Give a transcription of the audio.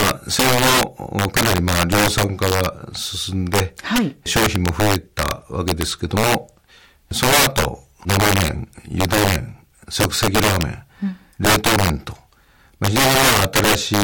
まあ戦後かなりまあ量産化が進んで、はい、商品も増えたわけですけどもその後生麺ゆで麺即席ラーメン、うん、冷凍麺と、まあ、非常にまあ新し